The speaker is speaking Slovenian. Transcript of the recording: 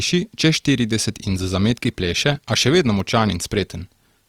čez štirideset in z zametki pleše, a še vedno močan in spreten.